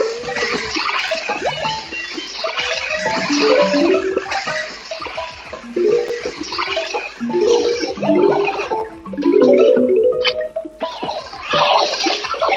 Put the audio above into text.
Thank you.